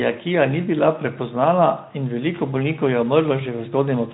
celiakija ni bila prepoznana in veliko bolnikov je umrlo že v zgodnjem